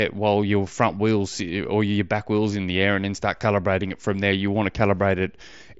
while your front wheels eh, or your back wheels in the air and then start calibrating it from there. You want to calibrate it